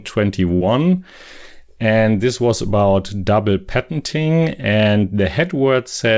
21. And this was about double patenting. And the headword